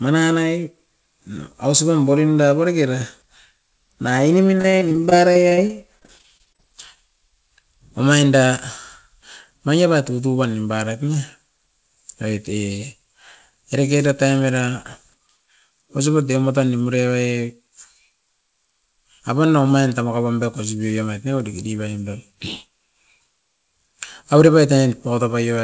mananaie ausi pam borinda bori kera na ainemin ainim paraiet omain da magea pan tutu ba rait ne oit e. Era kera taim era oisop op teo matan neu mureue pan omain tamaka pam be kosibeau omait ewa diki diveim dau. Avere pai tain paua tapai ibet